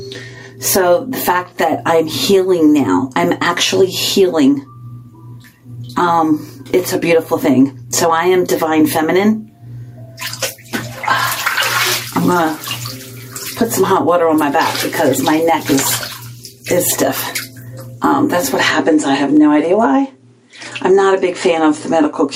so the fact that I'm healing now, I'm actually healing. Um, it's a beautiful thing. So I am divine feminine. I'm gonna put some hot water on my back because my neck is is stiff. Um, that's what happens. I have no idea why. I'm not a big fan of the medical